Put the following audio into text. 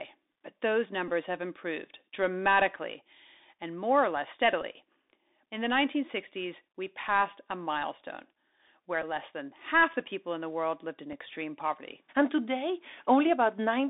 But those numbers have improved dramatically and more or less steadily. In the 1960s, we passed a milestone where less than half the people in the world lived in extreme poverty. And today, only about